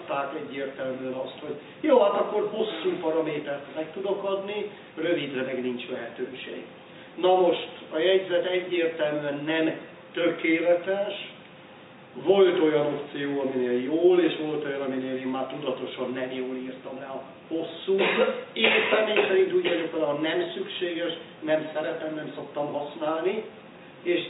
szokták egyértelműen azt, hogy jó, hát akkor hosszú paramétert meg tudok adni, rövidre meg nincs lehetőség. Na most, a jegyzet egyértelműen nem tökéletes, volt olyan opció, aminél jól, és volt olyan, aminél én már tudatosan nem jól írtam le a hosszú. Én személy szerint úgy vagyok hogy ha nem szükséges, nem szeretem, nem szoktam használni, és